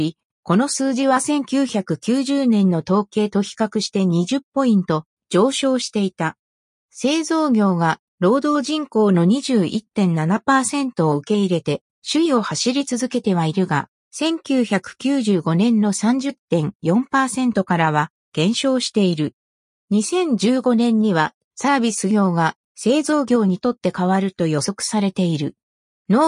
り、この数字は1990年の統計と比較して20ポイント上昇していた。製造業が労働人口の21.7%を受け入れて、首位を走り続けてはいるが、1995年の30.4%からは減少している。2015年にはサービス業が製造業にとって変わると予測されている。農